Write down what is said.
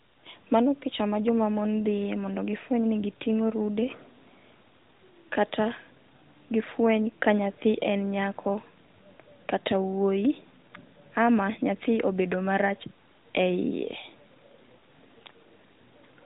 Mano picha ma joma mon dhiye mondo gifweny ni giting'o rude. Kata gifweny ka nyathi en nyako kata wuoyi, ama nyathi obedo marach e iye.